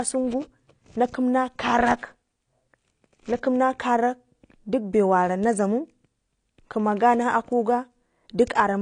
kasengu na kəmana karak na kəmana karak dik be wara na dlamu kəmaga na akuga dik arama